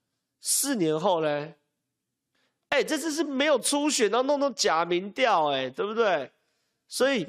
四年后呢？哎，这次是没有初选，然后弄弄假民调，哎，对不对？所以